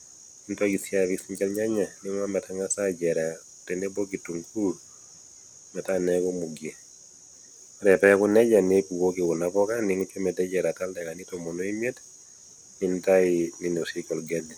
nintoki sininye apik ilnyanya, nincho naa metangas ayiera tenebo o kitunguyu, metaa neaku muge, ore pee eaku neija nibukoki Kuna puga nincho meteyierata ildakikani tomon o imiet, nintayu neinosieki olgali.